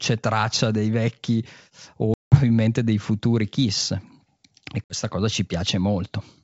c'è traccia dei vecchi o probabilmente dei futuri Kiss e questa cosa ci piace molto.